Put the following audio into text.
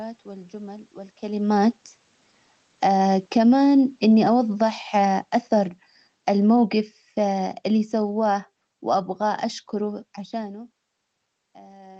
والجمل والكلمات كمان اني اوضح اثر الموجف اللي سواه وابغاه اشكره عشانه